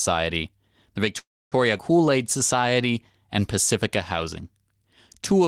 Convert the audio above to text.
Society, the Victoria Cool Aid Society, and Pacifica Housing. Two